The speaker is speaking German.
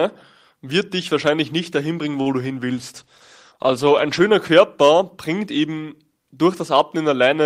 wird dich wahrscheinlich nicht dahin bringen, wo du hin willst. Also ein schöner Körper bringt eben durch das Abnehmen alleine